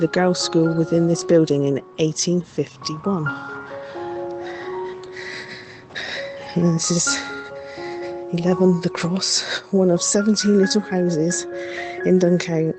the girls school within this building in 1851 and this is 11 the cross one of 17 little houses in